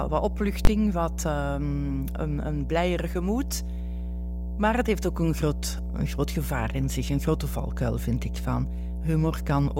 wat, opluchting, wat ehm, een, een blijer gemoed. Maar het heeft ook een groot, een groot gevaar in zich, een grote valkuil vind ik van. Humor kan